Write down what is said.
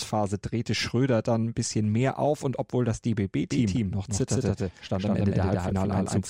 Schlussphase drehte Schröder dann ein bisschen mehr auf und obwohl das DBB-Team noch zitterte, stand am Ende der Halbfinaleinzug